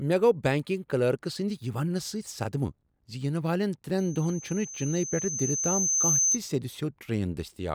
مےٚ گوٚو banking clerk سٕنٛدِ یہِ وننہٕ سٕتۍ صدمہ زِ ینہٕ والین ترٛین دۄہن چُھنہٕ چنئی پیٹھہٕ دِلہِ تام کانٛہہ تہِ سیدِ سیوٚد ٹرین دستیاب۔